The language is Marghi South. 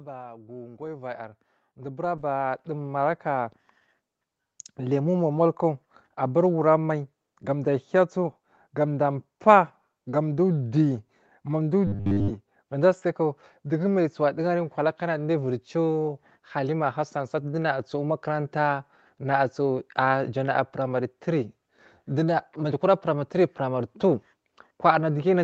aba gu aivayar dubura ba duwo mraka lemo muwu mulku aba. Wuri amai gandu ahiyasu ga dawou a paa gamdowa udiyyi maduwu u diyyi kaduwu asuku dugu mai suwa duhuri kwalakana dowu du uviri ciwo halima gu hassan saturi dowu nayu suwu makaranta naya suwu nay a suwu primary tiri maja kira primary tiri primary tuwo kwayar naduge